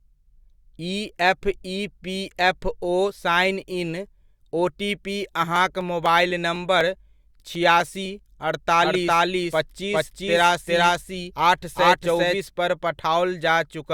ई.एफ.ई.पी.एफ.ओ sign in OTP अहाँक mobile number छिआसी, अठतालिस, पच्चीस, तेरासी आठ सए चौबीसपर पठाओल जा चुकल